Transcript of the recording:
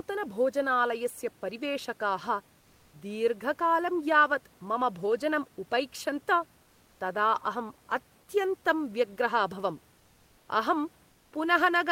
नूतनभोजनालयस्य परिवेषकाः दीर्घकालं यावत् मम भोजनं उपैक्षन्त तदा अहम् अत्यन्तं व्यग्रः अभवम्। अहं पुनः न